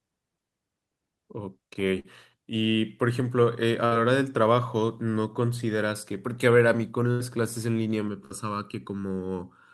Ok. Y, por ejemplo, eh, a la hora del trabajo, ¿no consideras que, porque, a ver, a mí con las clases en línea me pasaba que como